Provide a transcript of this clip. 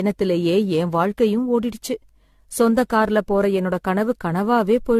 பயணத்துலயே என் வாழ்க்கையும் ஓடிடுச்சு, சொந்த கார்ல போற என்னோட கனவு கனவாவே